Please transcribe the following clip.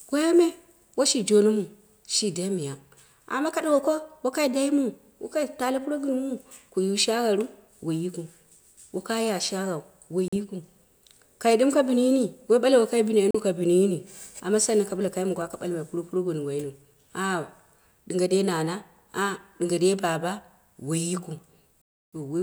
woime woi shi jone muu shi dai miya, ama ka ɗuwoko wi kai talalli puro ko muu, ku yi shagharu wi yi kiu, woka ya shaghau woiyikiu, kai ɗɨm ka bin yini, woi ɓala woi kai bina yiniu, amma ka ɓalle sannan waka ɓalle puropuro gɨn waineu. Ah ɗingadai nana ah ɗinga dei baba, woi yikiu, woi